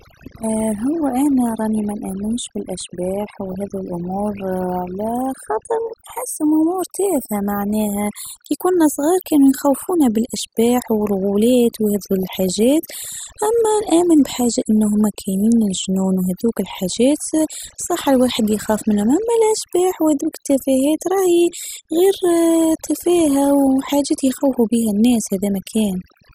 هو أنا راني مانأمنش بالأشباح وهذول الأمور على خاطر تحسه أن أمور تافهه معناها يكون صغار كانوا يخوفونا بالاشباح والغولات وهذو الحجات .اما نامن بحاجه انهم كين وجنون وهذوك الحجات صح الواحد يخاف منها ، اما الاشباح وهذوك التفاهات رائ غير تفاهه وحجات يخوفوا بيها الناس ف هذا مكان.